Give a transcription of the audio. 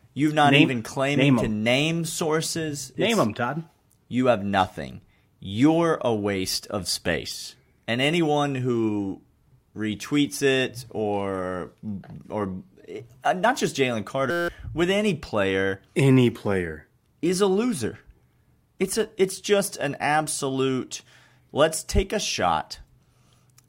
You've not name, even claimed name to name sources. It's, name them, Todd. You have nothing. You're a waste of space. And anyone who retweets it or or uh, not just Jalen Carter with any player, any player is a loser. It's a it's just an absolute. Let's take a shot